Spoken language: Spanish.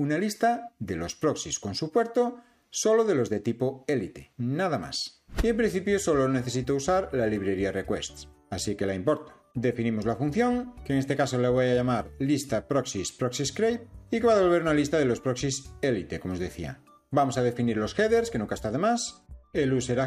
una lista de los proxies con su puerto solo de los de tipo elite. nada más. Y en principio solo necesito usar la librería requests, así que la importo. Definimos la función, que en este caso le voy a llamar lista proxies y que va a devolver una lista de los proxies élite, como os decía. Vamos a definir los headers, que nunca está de más, el user